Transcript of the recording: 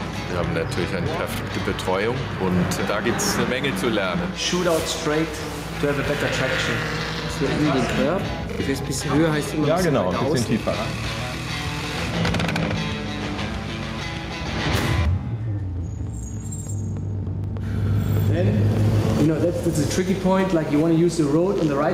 Wir haben natürlich eine perfekte Betreuung und da gibt es eine Menge zu lernen. Shoot out straight to have a better traction. So in den Körper. Wenn du fährst ein bisschen höher, heißt immer ein Ja genau, ein bisschen tiefer. you know that's, that's a tricky point like you want to use the road on the right